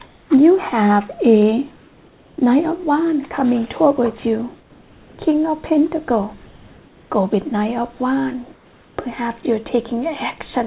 you have a knight of wands coming toward you king of pentacle go with knight of wands Perhaps you're taking action